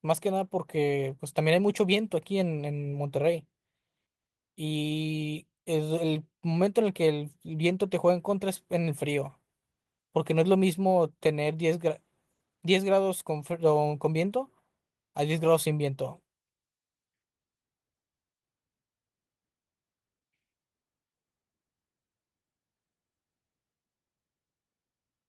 más que nada porque pues también hay mucho viento aquí en, en Monterrey y es el momento en el que el viento te juega en contra es en el frío, porque no es lo mismo tener diez gra- 10 grados con, fr- con con viento a 10 grados sin viento.